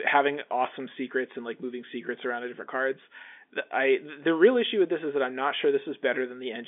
having awesome secrets and like moving secrets around to different cards. I the real issue with this is that I'm not sure this is better than the engine